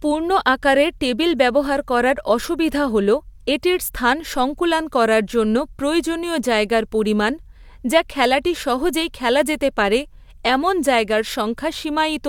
পূর্ণ আকারের টেবিল ব্যবহার করার অসুবিধা হল এটির স্থান সংকুলান করার জন্য প্রয়োজনীয় জায়গার পরিমাণ, যা খেলাটি সহজেই খেলা যেতে পারে এমন জায়গার সংখ্যা সীমায়িত